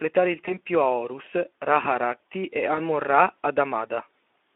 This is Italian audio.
completare il tempio a Horus, Ra-Harakhty e Amon-Ra ad Amada.